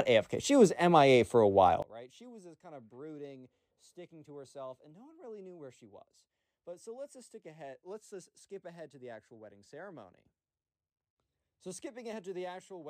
AFK. She was MIA for a while, right? She was just kind of brooding, sticking to herself, and no one really knew where she was. But so let's just stick ahead. Let's just skip ahead to the actual wedding ceremony. So skipping ahead to the actual